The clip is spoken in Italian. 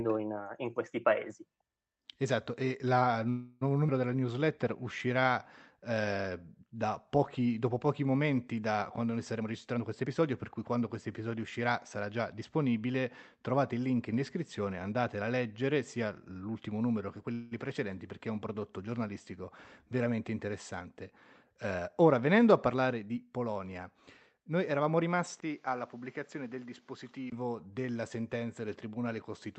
in, in questi paesi. Esatto, e il nuovo numero della newsletter uscirà eh, pochi, dopo pochi momenti da quando noi staremo registrando questo episodio, per cui quando questo episodio uscirà sarà già disponibile. Trovate il link in descrizione, andatela a leggere sia l'ultimo numero che quelli precedenti perché è un prodotto giornalistico veramente interessante. Eh, ora, venendo a parlare di Polonia. Noi eravamo rimasti alla pubblicazione del dispositivo della sentenza del Tribunale